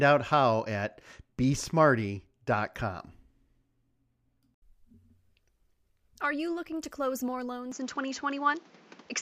out how at besmartee.com. Are you looking to close more loans in 2021?